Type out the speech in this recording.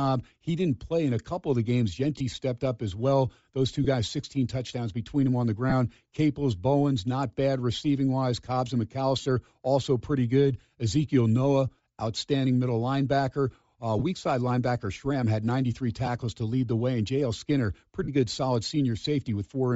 job. He didn't play in a couple of the games. Jeanty stepped up as well. Those two guys, 16 touchdowns between them on the ground. Caples, Bowens, not bad receiving wise. Cobbs and McAlister, also pretty good. Ezekiel Noah, outstanding middle linebacker. Uh, weak side linebacker Schramm had 93 tackles to lead the way, and J.L. Skinner, pretty good solid senior safety with four